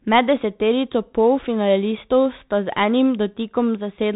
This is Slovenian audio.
Med deseterico polfinalistov sta z enim dotikom zasedla